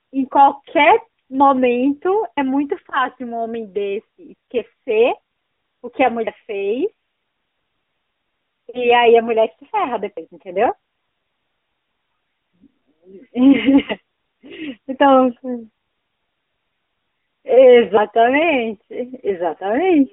em qualquer momento é muito fácil um homem desse esquecer o que a mulher fez aí a mulher se ferra depois, entendeu? Então, exatamente, exatamente.